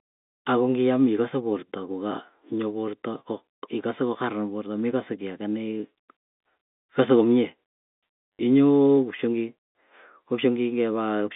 ako ngiam ikose porta kokaa nyo porta ko ikose kokaran porta mekase kiiy agee nee ikose komie. Inyoo kipsyongiik ko pyongik ngepaa